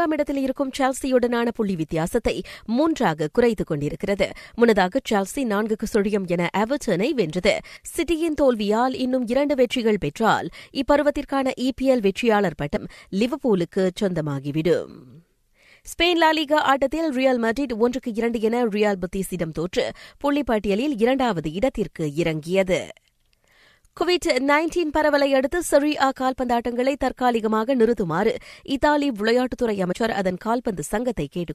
இடத்தில் இருக்கும் சால்சியுடனான புள்ளி வித்தியாசத்தை மூன்றாக குறைத்துக் கொண்டிருக்கிறது முன்னதாக சால்சி நான்குக்கு சுழியும் என அவர்டனை வென்றது சிட்டியின் தோல்வியால் இன்னும் இரண்டு வெற்றிகள் பெற்றால் இப்பருவத்திற்கான இபிஎல் வெற்றியாளர் பட்டம் லிவபூலுக்கு சொந்தமாகிவிடும் ஸ்பெயின் லாலிகா ஆட்டத்தில் ரியல் மட்ரிட் ஒன்றுக்கு இரண்டு என ரியால் பத்தீஸிடம் தோற்று புள்ளிப்பட்டியலில் இரண்டாவது இடத்திற்கு இறங்கியது கோவிட் நைன்டீன் பரவலை அடுத்து ஆ கால்பந்தாட்டங்களை தற்காலிகமாக நிறுத்துமாறு இத்தாலி விளையாட்டுத்துறை அமைச்சர் அதன் கால்பந்து சங்கத்தை கேட்டுக்